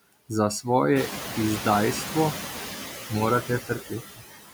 Za svoje izdajstvo morate trpeti.